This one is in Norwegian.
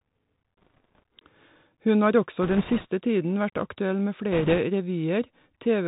Hun har også den siste tiden vært aktuell med flere revyer ,